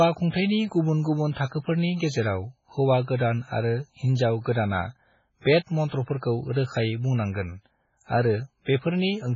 खुंथायनि गुबन गुबुन थाखोफोरनि गेजेराव हौवा गोदान आरो होनजाव गोदाना वेद मन्त्रफोरखौ रोखायै बुंनांगोन आरो बेफोरनि